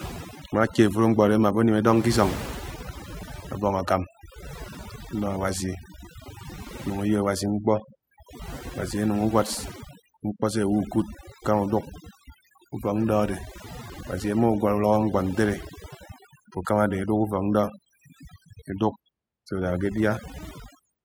Ámá aché afulo mkpo adé amá afo anim edíng ké isóng àbóng àkám ánó Awasi. Ànúng ánwib Awàsi mkpó Awasi ánúng ùnwọd mkpó sé àwúhùkúd ùkámá ùdùk ùfọk nnọ adé. Awasi ãmã ùnwod utọ mkpọ ntélé afo àkámá adé adùk ufọk ndọ. Àdúk mán